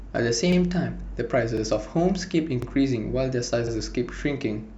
at the same time the prices of homes keep increasing while their sizes keep shrinking